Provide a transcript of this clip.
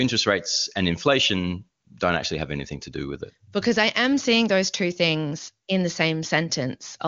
interest rates and inflation don't actually have anything to do with it. Because I am seeing those two things in the same sentence a